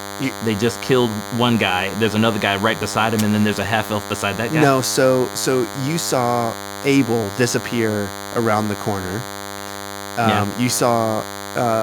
they just killed one guy. There's another guy right beside him, and then there's a half elf beside that guy. No, so so you saw Abel disappear around the corner. Um, yeah. You saw uh,